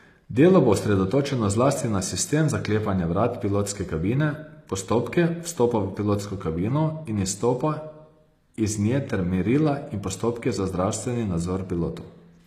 Delo bo osredotočeno zlasti na sistem zaklepanja vrat pilotske kabine, postopke vstopa v pilotsko kabino in izstopa iz nje ter merila in postopke za zdravstveni nadzor pilotov.